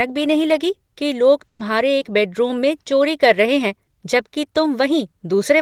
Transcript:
भी नहीं लगी कि लोग तुम्हारे एक बेडरूम में चोरी कर रहे हैं, जबकि तुम वहीं दूसरे